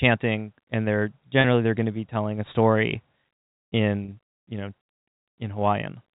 chanting, and they're generally they're going to be telling a story in you know in Hawaiian.